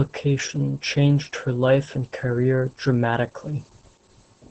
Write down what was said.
publication changed her life and career dramatically.